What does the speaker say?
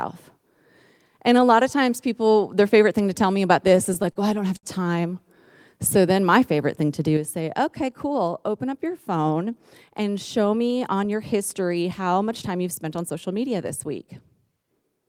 And a lot of times, people, their favorite thing to tell me about this is like, oh, I don't have time. So then, my favorite thing to do is say, okay, cool, open up your phone and show me on your history how much time you've spent on social media this week.